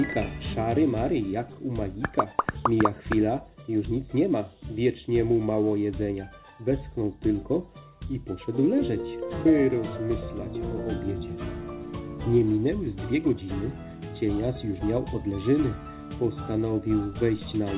znika, szary mary jak u magika. Mija chwila, już nic nie ma, wiecznie mu mało jedzenia. Westchnął tylko i poszedł leżeć, by rozmyślać o obiedzie. Nie minęły z dwie godziny, Cienias już miał odleżyny. Postanowił wejść na